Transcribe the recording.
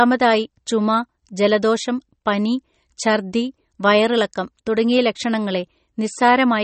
രണ്ടാമതായി, ചുമ, ജലദോഷം, പനി, ഛർദ്ദി, വയറിളക്കം തുടങ്ങിയ ലക്ഷണങ്ങളെ നിസ്സാരമായി